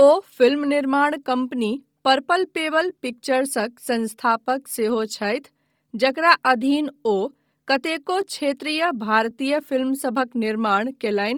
ओ film निर्माण company Purple Pebble पिक्चर्सक संस्थापक सेहो छथि जकरा अधीन ओ कतेको क्षेत्रीय भारतीय फिल्मसभक निर्माण